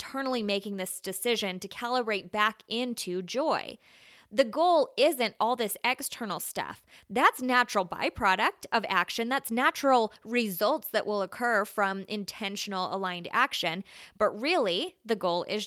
internally making this decision to calibrate back into joy. The goal isn't all this external stuff. That's natural byproduct of action. That's natural results that will occur from intentional aligned action. But really, the goal is